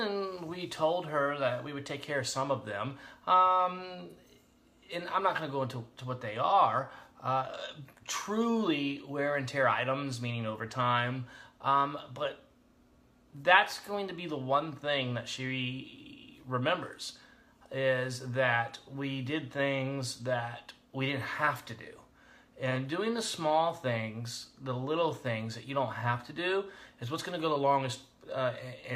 reason we told her that we would take care of some of them, um, and I'm not going to go into to what they are, uh, truly wear and tear items, meaning overtime, um, but that's going to be the one thing that she remembers is that we did things that we didn't have to do. And doing the small things, the little things that you don't have to do, is what's going to go the longest uh,